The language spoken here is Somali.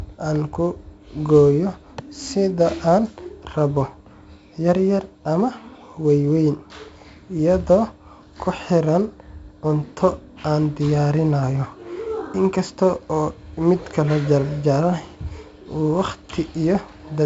aan ku gooyo sida aan rabbo yaryar ama waaweyn biyadoo ku xiran cunto aan diyaarinayo. Inkasta oo midka la jarjaray uu waqti iyo